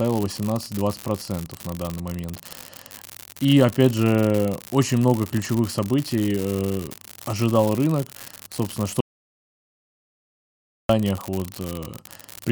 составило 18-20% на данный момент. И опять же, очень много ключевых событий ожидал рынок, собственно, что ожиданиях вот э,